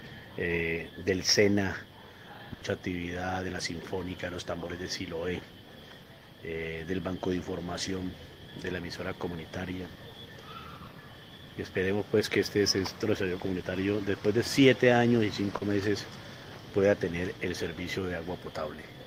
eh, del SENA, mucha actividad de la Sinfónica, de los tambores de Siloé, eh, del Banco de Información, de la emisora comunitaria. Y esperemos pues que este centro de servicio comunitario, después de siete años y cinco meses, pueda tener el servicio de agua potable.